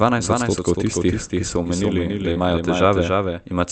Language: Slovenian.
Dvanajst odstotkov tistih, ki so omenili, da imajo težave, ima